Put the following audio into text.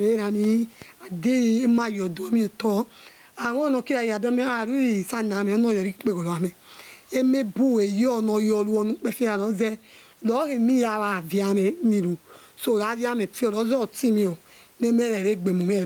lage elamo uduamayo yome otor amionokila ikhadayor luesallah hame anoya orkekpekholoyame emabu oyo noya lu ani ukpete la loze lokhe moyawa hawiame fio luze ortimewo mereraegbemume